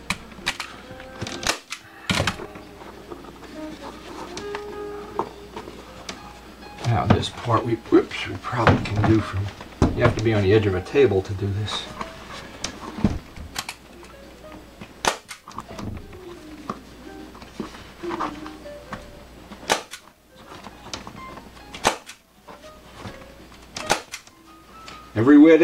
Now this part we, whoops, we probably can do from, you have to be on the edge of a table to do this. Everywhere